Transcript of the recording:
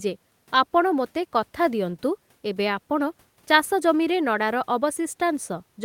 ଯେ ଆପଣ ମୋତେ କଥା ଦିଅନ୍ତୁ ଏବେ ଆପଣ ଚାଷଜମିରେ ନଡ଼ାର ଅବଶିଷ୍ଟାଂଶ